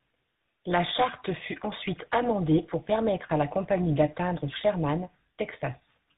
La charte fut ensuite amendée pour permettre à la compagnie d'atteindre Sherman, Texas.